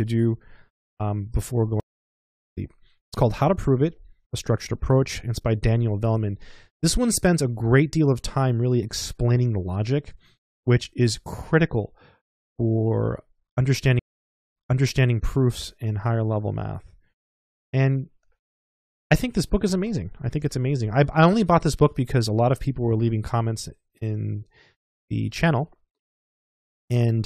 do um, before going sleep. It's called How to Prove It: A Structured Approach. it's by Daniel Velleman. This one spends a great deal of time really explaining the logic, which is critical for understanding proofs in higher level math. And I think this book is amazing. I think it's amazing. I, I only bought this book because a lot of people were leaving comments in the channel. And